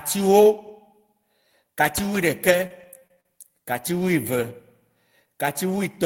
katiwo, katiwuiɖeke, katiwuieve, katiwuietɔ,